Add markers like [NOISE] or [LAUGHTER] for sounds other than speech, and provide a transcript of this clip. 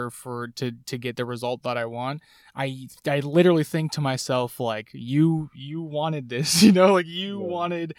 for to to get the result that I want. I I literally think to myself like, you you wanted this, [LAUGHS] you know, like you yeah. wanted